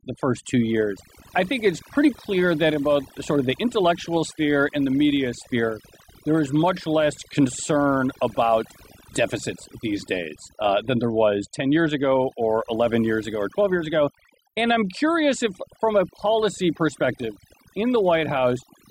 the first two years, I think it's pretty clear that in both sort of the intellectual sphere and the media sphere, there is much less concern about deficits these days uh, than there was 10 years ago or 11 years ago or 12 years ago. And I'm curious if, from a policy perspective in the White House,